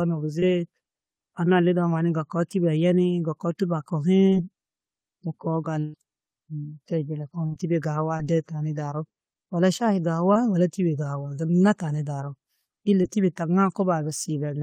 nobuzi anna-ã lidoo mannu ŋga koo tîbe yeniĩ, ŋga koo tûba kohiĩ to koo gali. Te jila aũ tîbe gahuaa de tani daarú. Wala šahi gahuaa wala tîbe gahuaa gunna tani daarú. Ille tîbe taŋã kubaa bes yibenuru.